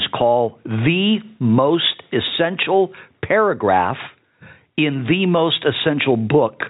call the most essential paragraph in the most essential book